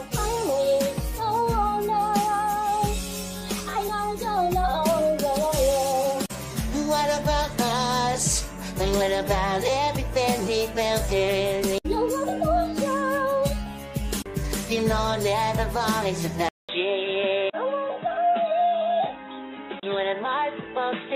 finally so alone. I know you're not alone. What about us? And what about everything we've been through? No that more you know never always the best year. What am I supposed